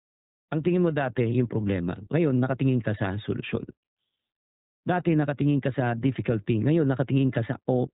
Ang tingin mo dati, yung problema. Ngayon, nakatingin ka sa solusyon. Dati nakatingin ka sa difficulty, ngayon nakatingin ka sa